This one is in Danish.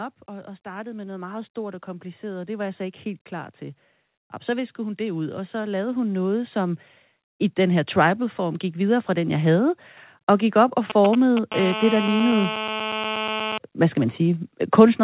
op, og, og startede med noget meget stort og kompliceret, og det var jeg så ikke helt klar til. Og så viskede hun det ud, og så lavede hun noget, som i den her tribal-form gik videre fra den, jeg havde, og gik op og formede øh, det, der lignede, hvad skal man sige, kunstnerisk